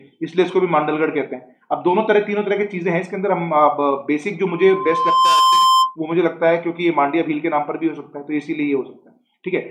इसलिए इसको भी मांडलगढ़ कहते हैं अब दोनों तरह तीनों तरह की चीज़ें हैं इसके अंदर हम बेसिक जो मुझे बेस्ट लगता है ऑप्शन वो मुझे लगता है क्योंकि ये मांडिया भील के नाम पर भी हो सकता है तो इसीलिए ये हो सकता है ठीक है